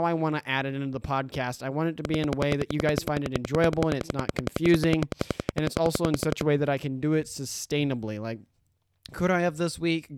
I want to add it into the podcast. I want it to be in a way that you guys find it enjoyable and it's not confusing. And it's also in such a way that I can do it sustainably. Like, could I have this week